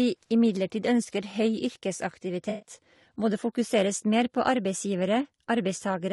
vi imidlertid ønsker høy yrkesaktivitet, må det fokuseres mer på arbeidsgivere, arbeidstagere